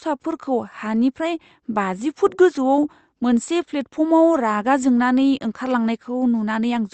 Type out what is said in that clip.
मावसाफोरखौ हानिफ्राय बाजि फुट गोजौआव मोनसे प्लेटफर्माव रागा जोंनानै ओंखारलांनायखौ नुनानै आं